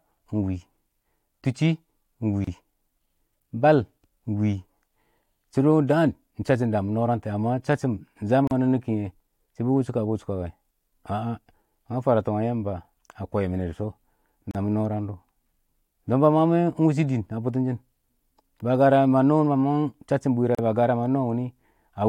ɪng wɪ, tʊnshɪ ɪng wɪ,bal ɪng wɪ, shɪdɔ dɪ daan ɪng shɪdɔn da mɪ nɔrang tʊ kɛ shashɪm dang nɔnɪ kingɛ, shɪ bɪ wʊsha ka, bɪ wʊshɔ ka,a a ma fwaratɪ wangɪn Yamba, a kɔyɪmɪnɛ dɪ shɔ, na mɪ nɔrangdɔ dɔn ba mang mɛ ɪng wʊshʊ dɪɪn a bʊtʊmɪn ba gara ma nɔ wangɪn wɪ shashɪm bwɪɪr rɛ, ba gwara ma nɔ wangɪn